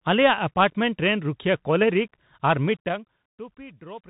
ᱟᱞᱮᱭᱟᱜ ᱮᱯᱟᱨᱴᱢᱮᱱᱴ ᱨᱮᱱ ᱨᱩᱠᱷᱤᱭᱟᱹ ᱠᱚᱞᱮᱨᱤᱠ ᱟᱨ ᱢᱤᱫᱴᱟᱝ ᱴᱩᱯᱤ ᱰᱨᱚᱯ